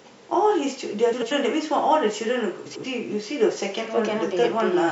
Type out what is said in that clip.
all his ch~ their children that means what all the children will go you see you see the second the third one lah